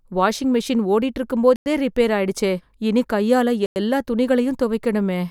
washing machine ஓடிட்டு இருக்கும்போதே repair ஆய்டுச்சே... இனி கையால எல்லா துணிகளையும் துவைக்கணுமே..